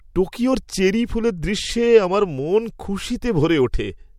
টোকিওর cherry ফুলের দৃশ্যে আমার মন খুশিতে ভরে ওঠে।